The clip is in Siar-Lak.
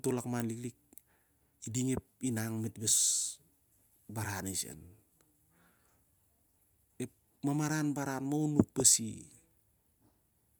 lakman liklik, iding ep inang me't mas baran isen. Ep mamaran baran mah ol nuk pasi,